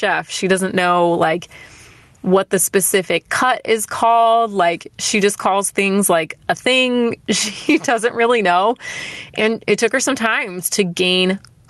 chef. She doesn't know, like, what the specific cut is called. Like, she just calls things like a thing. She doesn't really know. And it took her some times to gain